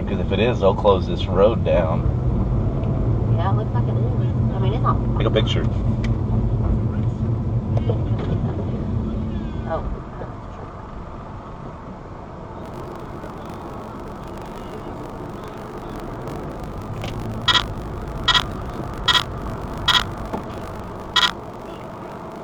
because if it is, they'll close this road down. Yeah, it looks like it is. I mean, it's on Take a picture. Oh, it.